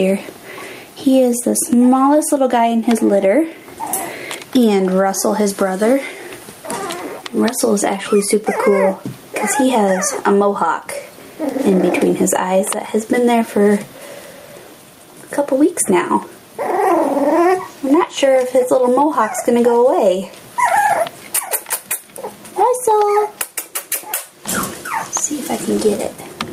here. He is the smallest little guy in his litter. And Russell, his brother. Russell is actually super cool because he has a mohawk in between his eyes that has been there for a couple weeks now. I'm not sure if his little mohawk's going to go away. can get it.